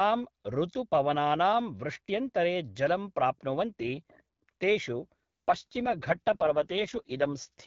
ऋतुपवनानां वृष्ट्यन्तरे जलं प्राप्नुवन्ति तेषु पश्चिमघट्टपर्वतेषु इदं